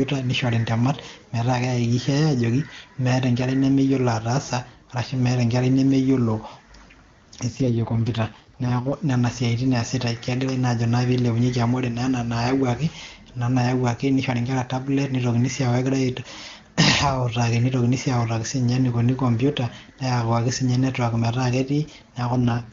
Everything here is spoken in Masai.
neishori ntemat metaa keihakikishai aajoki meeta enkerai nemeyiolo ataasa arashu meeta enkerai nemeyiolo esiai ee computer neeku nena siaitin eesitae kegirae naa ajo pee eilepunyeki amuu oree naa ena nayawuaki neishori inkera tablet neitokini sii aaku kegirae awutaki neitokini sii awutaki sinye eneikuni computer neyau ake sinye network metaa ketii neeku naa